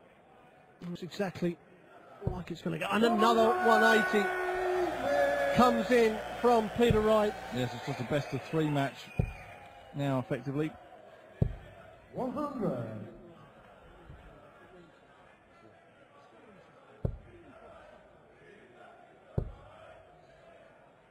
and exactly like it's going to go. And another 180 comes in from Peter Wright. Yes, it's just a best of three match now, effectively. 100.